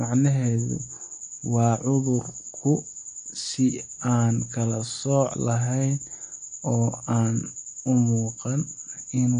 macnaheedu waa cudurku si aan kala sooc lahayn oo aan u muuqan in